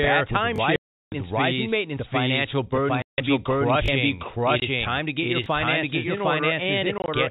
bad timeshare with rising maintenance fees, the financial burden can be crushing. It is time to get your finances in order and get